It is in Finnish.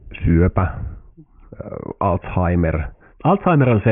syöpä, äh, Alzheimer. Alzheimer on selvä,